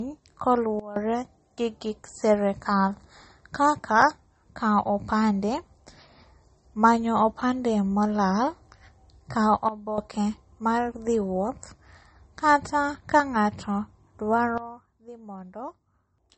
koluore gi gik serikal kaka kao opande, manyo opande molal, kao oboke mar dhi wuoth, kata ka ng'ato dwaro ni mondo